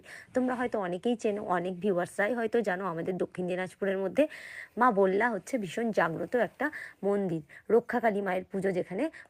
তোমরা হয়তো অনেকেই চেনো অনেক ভিউয়ার্সরাই হয়তো জানো আমাদের দক্ষিণ দিনাজপুরের মধ্যে মা বললা হচ্ছে ভীষণ জাগ্রত একটা মন্দির রক্ষা কালী মায়ের পুজো যেখানে